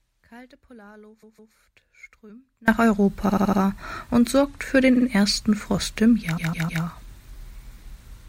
nach Europa und sorgt für den ersten Frost im Jahr.